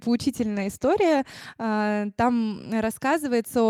поучительная история. А, там рассказывается